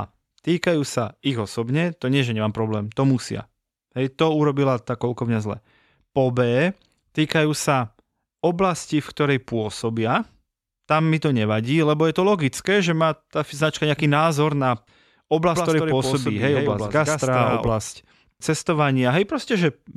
týkajú sa ich osobne, to nie, že nemám problém, to musia. Hej, to urobila tá koľkovňa zle. Po B týkajú sa oblasti, v ktorej pôsobia, tam mi to nevadí, lebo je to logické, že má tá značka nejaký názor na oblasť, ktorej pôsobí, hej, oblasť gastra, oblasť cestovania, hej, proste, že